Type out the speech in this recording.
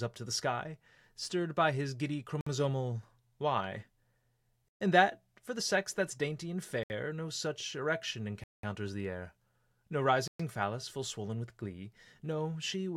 up to the sky, stirred by his giddy chromosomal Y, and that, for the sex that's dainty and fair, no such erection encounters the air, no rising phallus full swollen with glee, no, she